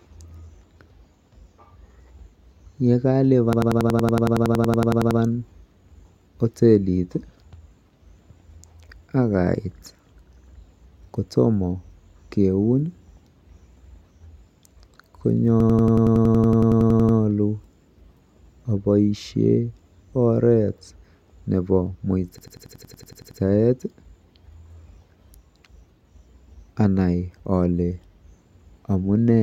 Yekaliba hotelit tii ak ait kotomo keun konyoluu oboishen oret nebo muitaet anai amunee